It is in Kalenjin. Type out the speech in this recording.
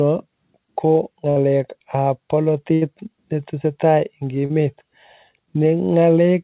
ko ng'alek ab bolotet netesetai en emet, ne ng'alek